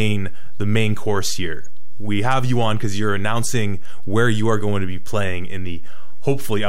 main the main course here. We have you on because you're announcing where you are going to be playing in the hopefully